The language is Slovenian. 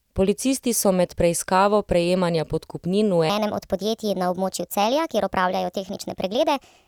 Policisti so med preiskavo prejemanja podkupnin v enem od podjetij na območju Celja, kjer opravljajo tehnične preglede,